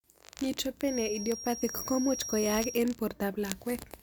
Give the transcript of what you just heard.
Neutropenia idiopathic ko muvch koyaak eng' porta ab lakwet